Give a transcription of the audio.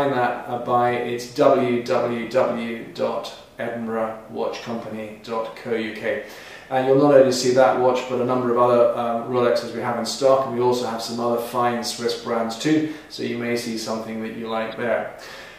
that uh, by its www.edinburghwatchcompany.co.uk. And uh, you'll not only see that watch, but a number of other um, Rolexes we have in stock, and we also have some other fine Swiss brands too, so you may see something that you like there.